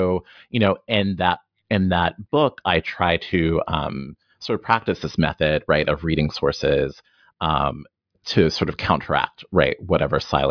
you know, in that in that book, I try to um, sort of practice this method, right, of reading sources um, to sort of counteract right whatever silences